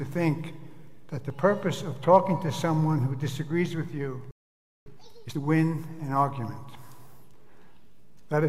to think that the purpose of talking to someone who disagrees with you is to win an argument. That